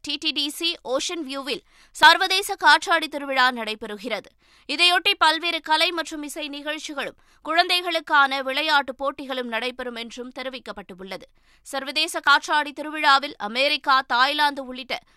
DTDC ocean வியூவில் சர்வதேச காற்றாடி திருவிழா நடைபெறுகிறது இதையொட்டி பல்வேறு கலை மற்றும் இசை நிகழ்ச்சிகளும் குழந்தைகளுக்கான விளையாட்டு போட்டிகளும் நடைபெறும் என்றும் தெரிவிக்கப்பட்டுள்ளது சர்வதேச காற்றாடி திருவிழாவில் அமெரிக்கா தாய்லாந்து உள்ளிட்ட